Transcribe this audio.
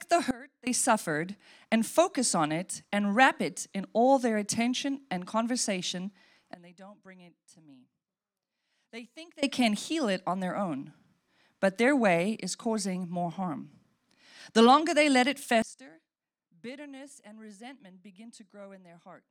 the hurt they suffered and focus on it and wrap it in all their attention and conversation, and they don't bring it to me. They think they can heal it on their own, but their way is causing more harm. The longer they let it fester, bitterness and resentment begin to grow in their heart.